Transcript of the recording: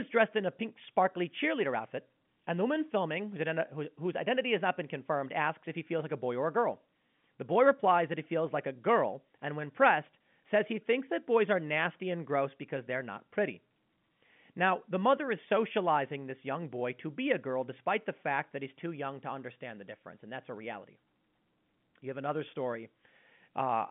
dressed in a pink, sparkly cheerleader outfit and the woman filming, whose, identity has not been confirmed, asks if he feels like a boy or a girl. The boy replies that he feels like a girl, and when pressed, says he thinks that boys are nasty and gross because they're not pretty. Now, the mother is socializing this young boy to be a girl despite the fact that he's too young to understand the difference, and that's a reality. You have another story. Uh,